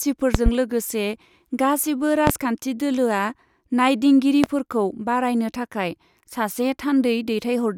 मासिफोरजों लोगोसे गासिबो राजखान्थि दोलोआ नायदिंगिरिफोरखौ बारायनो थाखाय सासे थान्दै दैथायहरदोंमोन।